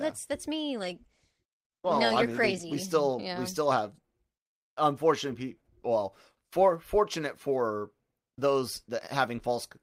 that's that's me. Like, well, no, I you're mean, crazy. We, we still yeah. we still have unfortunate people. Well, for fortunate for those that having false